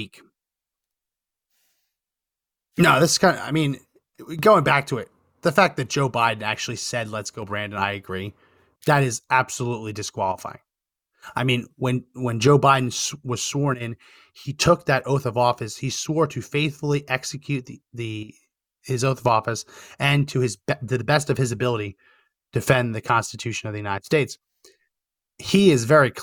week. No, this is kind of, I mean, going back to it, the fact that Joe Biden actually said, let's go, Brandon, I agree, that is absolutely disqualifying. I mean, when, when Joe Biden was sworn in, he took that oath of office. He swore to faithfully execute the, the his oath of office and to his to the best of his ability defend the Constitution of the United States. He is very